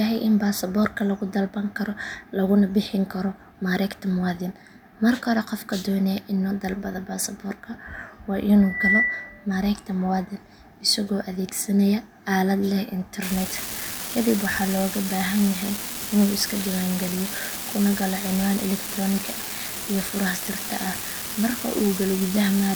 in baasaaborka lagu dalban karo laguna bixin karo mareegta muwaadin. Marka hore qofka doonaya inuu dalbado baasaaborka waa inuu galo mareegta muwaadin isagoo adeegsanaya aalad leh internet. Kadib waxaa looga baahan yahay inuu iska diiwaangeliyo kuna galo cinwaan elektaroonik ah iyo furaha sirta ah. Marka uu galo